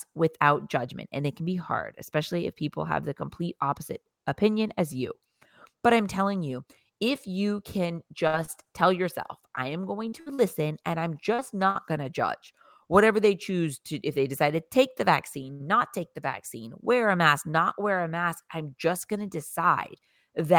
without judgment, and it can be hard, especially if people have the complete opposite opinion as you. But I'm telling you, if you can just tell yourself, I am going to listen and I'm just not going to judge whatever they choose to, if they decide to take the vaccine, not take the vaccine, wear a mask, not wear a mask, I'm just going to decide that